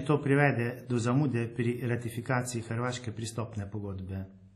to privede do zamude pri ratifikaciji hrvaške pristopne pogodbe?